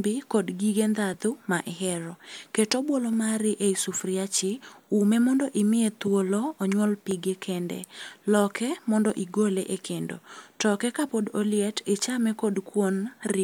kod gige ndhadhu ma ihero. Ket obuolo mari ei sufriachi, ume mondo imiye thuolo onyuol pige kende. Loke mondo igole e kendo. Toke ka pod oliet ichame kod kuon,